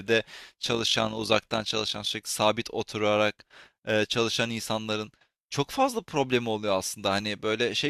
evde çalışan, uzaktan çalışan, sürekli sabit oturarak e, çalışan insanların çok fazla problemi oluyor aslında. Hani böyle şey